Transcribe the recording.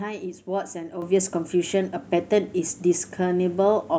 behind its warts and obvious confusion a pattern is discernible of